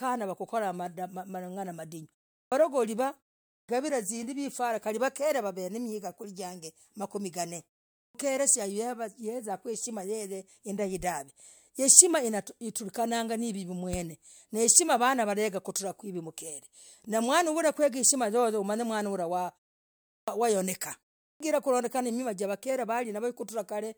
gano, vanduu. wafuarah, zinguvoo atah. makabilah, indaii. wavaragali. Kali vakele, nawafurah, yenyekene heshima, wafuarah kalii vakele vandii. waveo, wakati